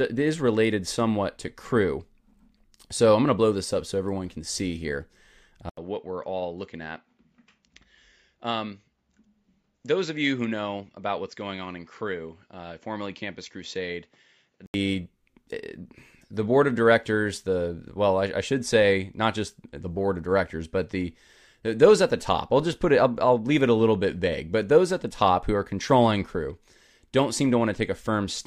this is related somewhat to crew. So I'm going to blow this up so everyone can see here uh, what we're all looking at. Um, those of you who know about what's going on in Crew, uh, formerly Campus Crusade, the uh, the board of directors, the well, I, I, should say not just the board of directors, but the those at the top. I'll just put it. I'll, I'll leave it a little bit vague, but those at the top who are controlling Crew don't seem to want to take a firm